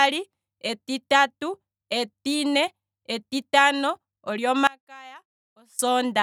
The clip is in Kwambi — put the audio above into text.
etitatu, etine, etitano, olyomakaya, osoondaha